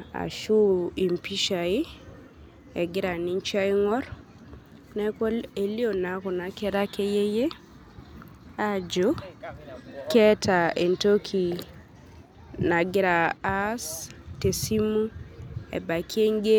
ashuu impishai egira ninche aing'orr neaku elio naa kuna kera keyeyie aajo keeta entoki nagira aas tesimu ebaiki engem